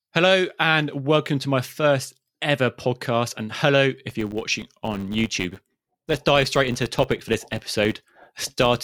Hello, and welcome to my first ever podcast. And hello if you're watching on YouTube. Let's dive straight into the topic for this episode starting